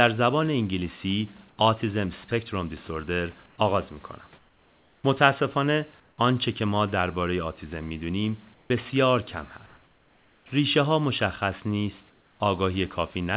در زبان انگلیسی آتیزم سپکتروم دیسوردر آغاز می کنم. متاسفانه آنچه که ما درباره آتیزم دونیم بسیار کم هست. ریشه ها مشخص نیست، آگاهی کافی